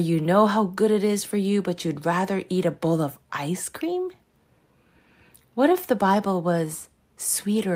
you know how good it is for you, but you'd rather eat a bowl of ice cream? What if the Bible was sweeter